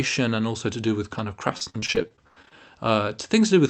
and also to do with kind of craftsmanship. Uh, to things to do with